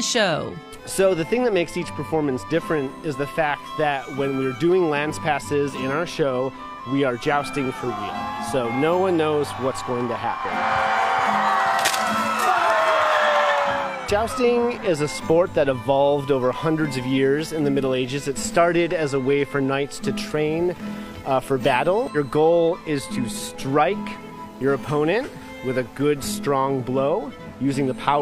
show. So the thing that makes each performance different is the fact that when we're doing lance passes in our show, we are jousting for real. So no one knows what's going to happen. Jousting is a sport that evolved over hundreds of years in the Middle Ages. It started as a way for knights to train uh, for battle. Your goal is to strike your opponent with a good, strong blow using the power